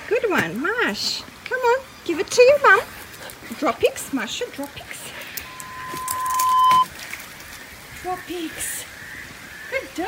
one. Marsh. Come on. Give it to your mum. Dropics. Masha, dropics. Dropics. Good